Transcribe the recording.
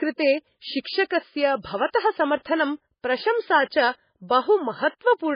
मत्कृते शिक्षकस्य भवतः समर्थनं प्रशंसा च बहु महत्त्वपूर्णं